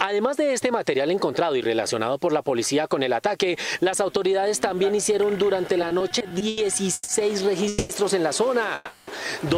Además de este material encontrado y relacionado por la policía con el ataque, las autoridades también hicieron durante la noche 16 registros en la zona, dos